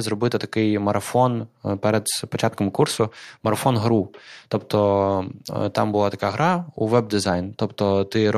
зробити такий марафон е, перед початком курсу. Марафон гру. Тобто е, там була така гра у веб-дизайн. Тобто, ти